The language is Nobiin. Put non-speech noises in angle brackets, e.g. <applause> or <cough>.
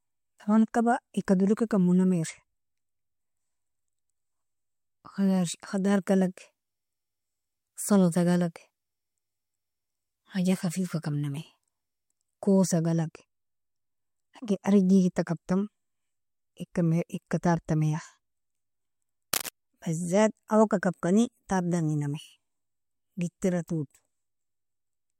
Taban kab ika durki kabmonamier, <hesitation> khadargalag, salatagalag haja khafifka kabnami kosagalag, lakin arej diged kabtam ika <hesitation> ikatantamiya bazat awaka kabkani tabdanginami gitra toodo